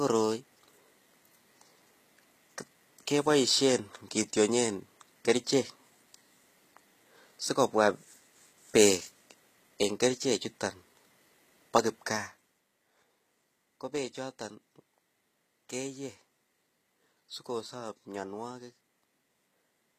koroi keboishen kitionyen kerichek sikobwa beek en kerichechuton boo kipkaa ko kerichechoton keyee sikosob mionwokik